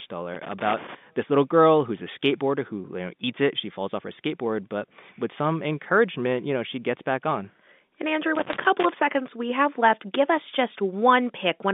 Katstaller about this little girl who's a skateboarder who you know, eats it. She falls off her skateboard, but with some encouragement, you know, she gets back on. And Andrew, with a couple of seconds we have left, give us just one pick, one